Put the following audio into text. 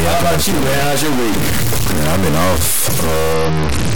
yeah. How about you, man? How's your week? Man, I've been off. Um,